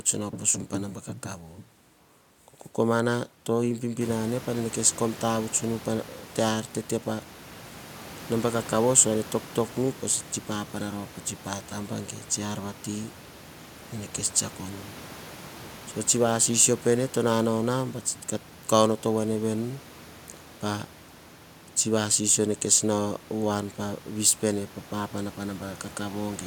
nau pa naba kakavo, kokoma to ibibi nane pane kes kom tavuts nu, pa te ar tete pana ba kakavo, papa na rova po tsi pata be ge tsi ar vati. Kes tasiakonu tsi vasisio pene tsa nau ka onoto voiene veni, po tsi vasisio nene kes nau voanu po naba kakavo.